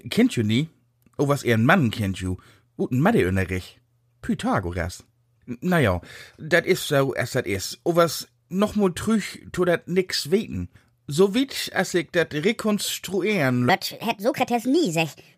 Kennt ju nie? Oh, was er Mann kennt ju. Guten Mathe-Unterricht. Pythagoras. Naja, dat is so, as dat is. O was noch nochmol trüch tu dat nix weten. So weit, as ich dat rekonstruieren löt, het Sokrates nie sech,